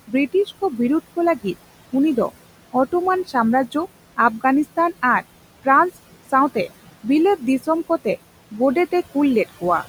ᱵᱤᱴᱤᱥ ᱠᱚ ᱵᱤᱨᱩᱫ ᱠᱚ ᱞᱟᱹᱜᱤᱫ ᱩᱱᱤ ᱫᱚ ᱚᱴᱚᱢᱟᱱ ᱥᱟᱢᱨᱟᱡᱡᱚ, ᱟᱯᱷᱜᱟᱱᱤᱥᱛᱟᱱ ᱟᱨ ᱯᱷᱮᱨᱟᱱᱥ ᱥᱟᱣᱛᱮ ᱵᱤᱞᱟᱹᱛ ᱫᱤᱥᱚᱢ ᱠᱚ ᱛᱮ ᱜᱚᱰᱮᱛ ᱮ ᱠᱩᱞ ᱞᱮᱫᱠᱚᱣᱟ ᱾